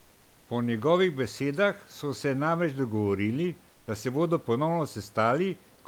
Po njegovih besedah so se namreč dogovorili, da se bodo ponovno sestali,